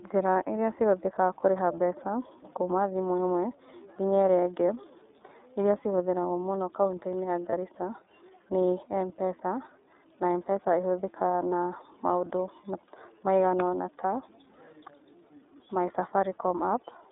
Njĩra iria cihũthĩkaga kũrĩha mbeca kuma thimũ ĩmwe nginya ĩrĩa ĩngĩ ĩria cihũthagĩrwo mũno kaunti-inĩ ya Garissa nĩ Mpesa. Na Mpesa ĩhũthĩkaga na maũndũ maigana ona ta My Safaricom app,